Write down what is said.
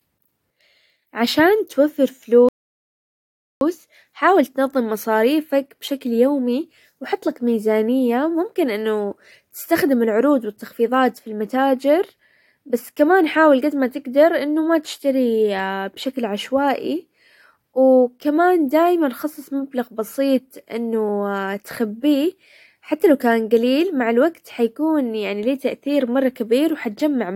عشان توفر فلوس حاول تنظم مصاريفك بشكل يومي، وحط لك ميزانية. ممكن انه تستخدم العروض والتخفيضات في المتاجر بس كمان حاول قد ما تقدر انه ما تشتري بشكل عشوائي، وكمان دايما خصص مبلغ بسيط انه تخبيه، حتى لو كان قليل، مع الوقت حيكون يعني له تأثير مرة كبير وحتجمع